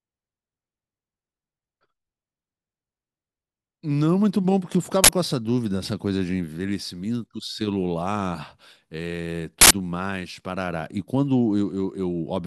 Não, muito bom, porque eu ficava com essa dúvida, essa coisa de envelhecimento celular, é, tudo mais, parará. E quando eu, eu, eu,